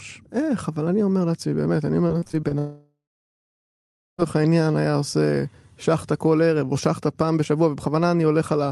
איך, אבל אני אומר לעצמי, באמת, אני אומר לעצמי, בן לצורך העניין, היה עושה שחטה כל ערב, או שחטה פעם בשבוע, ובכוונה אני הולך על, ה,